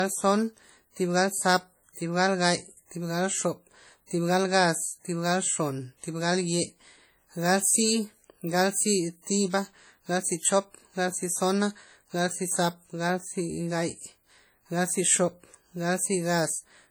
gal tson thib gal thap thib gal gay thib gal xop thib gal gaz thib gal xon thib gal yei gal tzii gal tzii thiba gal tzii chop gal tzii tsona gal tzii thap gal tzii gay gal tzii xop gal tzii gaz